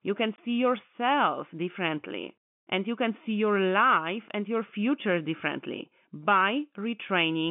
You can see yourself differently. And you can see your life and your future differently by retraining